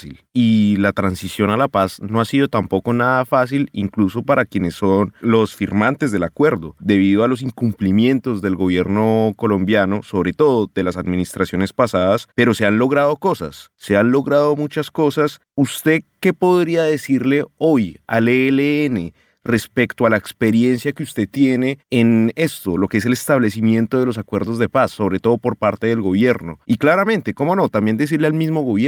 y la transición a la paz no ha sido tampoco nada fácil incluso para quienes son los firmantes del acuerdo, debido a los incumplimientos del gobierno colombiano, sobre todo de las administraciones pasadas, pero se han logrado cosas, se han logrado muchas cosas. ¿Usted qué podría decirle hoy al ELN? respecto a la experiencia que usted tiene en esto, lo que es el establecimiento de los acuerdos de paz, sobre todo por parte del gobierno. Y claramente, cómo no, también decirle al mismo